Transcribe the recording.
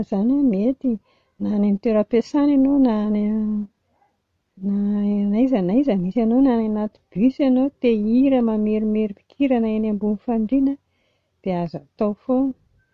izany a mety na any amin'ny toeram-piasana ianao na any a na aiza na aiza misy anao na any anaty bus ianao no te hihira mamerimberin-kira na eny ambony fandriana dia azo hatao foana